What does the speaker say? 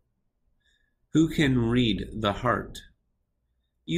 "Who can read the heart?" "You